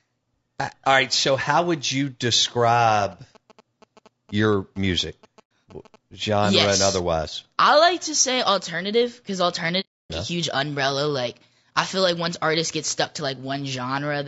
Uh, all right. So how would you describe your music? genre yes. and otherwise? I like to say alternative because alternative enough. a huge umbrella. Like I feel like once artists get stuck to like one genre,